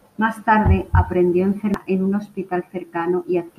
Más tarde, aprendió Enfermería en un hospital cercano y